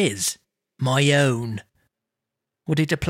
is. My own. Would it